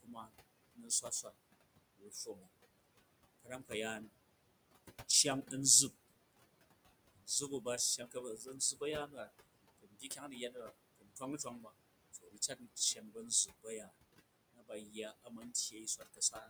ma nswat nswat wui pfong i, ka̱ram ka̱yaan cyang anzvup, a̱nzuup u̱ ba cyang, ka ba̱nzuup ba̱yaan ba kun byyi kyanga unu yyani baka̱n twang du̱twang ba to u̱nucat n cyang ba̱nzuup ba̱yaan a ba yya a̱ man nfyyei swatka̱sa